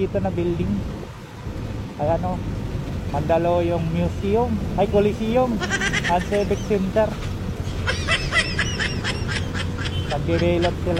dito na building ay ano mandalo yung Museum ay Coliseum and Civic Center nagdevelop sila